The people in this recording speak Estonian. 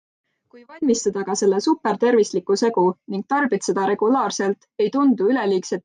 Kui valmistad aga selle supertervisliku segu ning tarbid seda regulaarselt, ei tundu üleliigsete